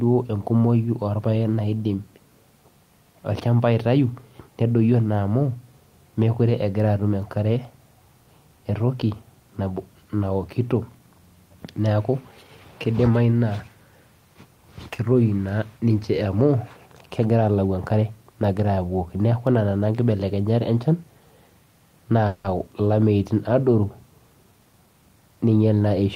duo enkumoi orpaek naidim olchamba aitayu nedoyio naa amu meekure egira atum enkare etoki naokito neeku kidimayu naa ketoyu naa niche kegira aalau enchan nabukokini